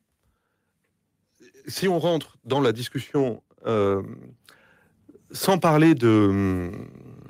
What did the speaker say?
si on rentre dans la discussion euh, sans parler de...